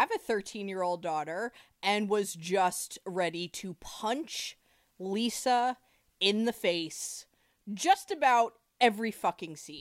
a 13 year old daughter and was just ready to punch Lisa in the face just about every fucking scene.